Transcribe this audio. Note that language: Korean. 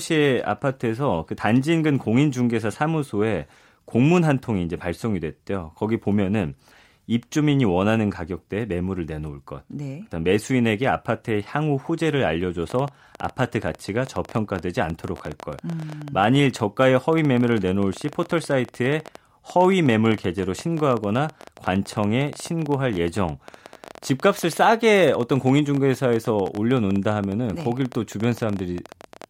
신도시의 아파트에서 그 단지 인근 공인중개사 사무소에 공문 한 통이 이제 발송이 됐대요. 거기 보면은 입주민이 원하는 가격대 매물을 내놓을 것. 네. 그다음 매수인에게 아파트의 향후 호재를 알려줘서 아파트 가치가 저평가되지 않도록 할 것. 음. 만일 저가의 허위 매물을 내놓을 시 포털 사이트에 허위 매물 계좌로 신고하거나 관청에 신고할 예정. 집값을 싸게 어떤 공인중개사에서 올려놓는다 하면은 네. 거길 또 주변 사람들이